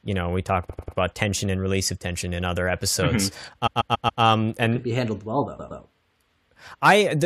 you know we talk about tension and release of tension in other episodes mm-hmm. um, and it could be handled well though I th-